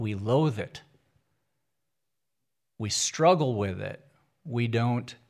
we loathe it. We struggle with it. We don't